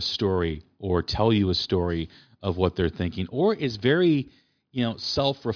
story or tell you a story of what they're thinking, or is very you know, self-reflective.